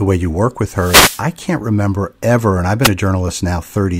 the way you work with her is I can't remember ever, and I've been a journalist now thirty